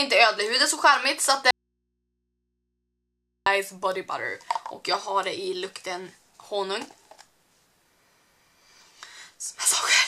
inte ödlehud är så charmigt så att därför size body butter. Och jag har det i lukten honung. Såna saker.